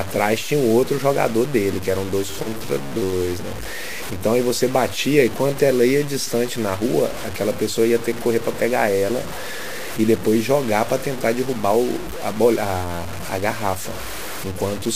atrás tinha um outro jogador dele, que eram dois contra dois, né? Então aí você batia e quanto ela ia distante na rua, aquela pessoa ia ter que correr para pegar ela e depois jogar para tentar derrubar o, a, bol- a, a garrafa. Enquanto os